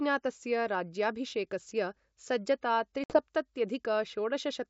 प्रतिज्ञातस्य राज्याभिषेकस्य सज्जता त्रिसप्तत्यधिक षोडशशतं